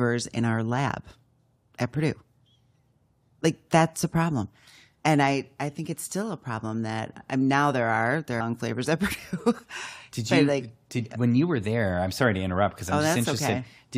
in our lab at Purdue. Like that's a problem. And I, I think it's still a problem that I'm um, now there are there long flavors at Purdue. did you like did when you were there? I'm sorry to interrupt because I'm oh, just interested. Okay.